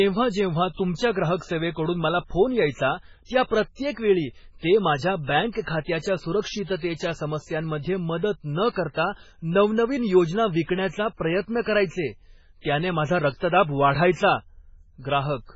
जेव्हा जेव्हा तुमच्या ग्राहक सेवेकडून मला फोन यायचा, त्या प्रत्येक वेळी ते माझ्या बँक खात्याच्या सुरक्षिततेच्या समस्यांमध्ये मदत न करता नवनवीन योजना विकण्याचा प्रयत्न करायचे, त्याने माझा रक्तदाब वाढायचा. ग्राहक